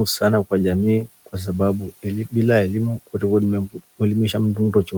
sana kwa jamii kwa sababu elim- bila elimu kwetre we ilima imfundi elimisha mndu